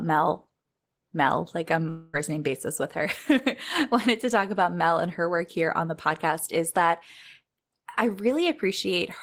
Mel, Mel, like I'm first name basis with her, wanted to talk about Mel and her work here on the podcast is that I really appreciate